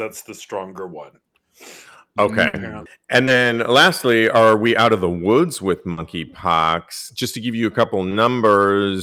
that's the stronger one. Okay. Mm-hmm. And then lastly, are we out of the woods with monkeypox? Just to give you a couple numbers,